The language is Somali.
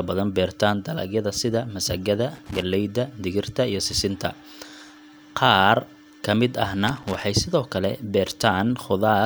badan beertaan dalagyada sida masagada, galleyda, digirta, iyo sisinta. Qaar ka mid ah na waxay sidoo kale beertaan khudaar